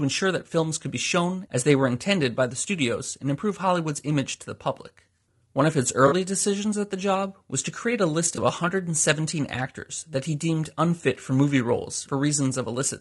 ensure that films could be shown as they were intended by the studios and improve Hollywood's image to the public. One of his early decisions at the job was to create a list of 117 actors that he deemed unfit for movie roles for reasons of illicit